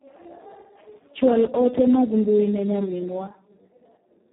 Chwal ote mag mbui ne nyaminwa .